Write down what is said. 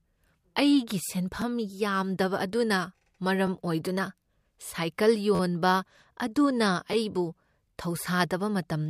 ꯑꯩꯒꯤ ꯁꯦꯟꯐꯝ ꯌꯥꯝꯗꯕ ꯑꯗꯨꯅ ꯃꯔꯝ ꯑꯣꯏꯗꯨꯅ ꯁꯥꯏꯀꯜ ꯌꯣꯟꯕ ꯑꯗꯨꯅ ꯑꯩꯕꯨ ꯊꯧꯁꯥꯗꯕ ꯃꯇꯝꯗ